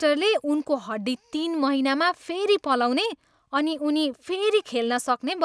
डाक्टरले उनको हड्डी तिन महिनामा फेरि पलाउने अनि उनी फेरि खेल्न सक्ने